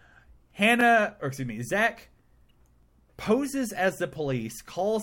Hannah, or excuse me, Zach poses as the police, calls